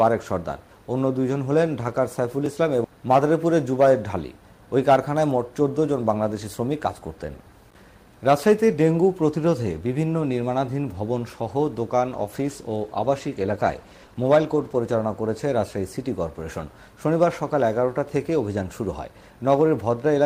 বারেক সর্দার অন্য দুইজন হলেন ঢাকার সাইফুল ইসলাম এবং মাদারীপুরের জুবায়ের ঢালি ওই কারখানায় মোট চোদ্দ জন বাংলাদেশি শ্রমিক কাজ করতেন রাজশাহীতে ডেঙ্গু প্রতিরোধে বিভিন্ন নির্মাণাধীন ভবন সহ দোকান অফিস ও আবাসিক এলাকায় মোবাইল কোর্ট পরিচালনা করেছে রাজশাহী সিটি কর্পোরেশন শনিবার সকাল এগারোটা থেকে অভিযান শুরু হয় নগরের ভদ্রা